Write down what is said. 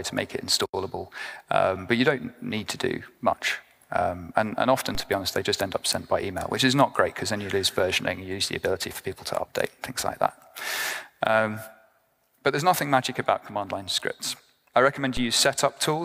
to make it installable, um, but you don't need to do much. Um, and, and, often, to be honest, they just end up sent by email, which is not great because then you lose versioning, you lose the ability for people to update, things like that. Um, but there's nothing magic about command line scripts. I recommend you use setup tools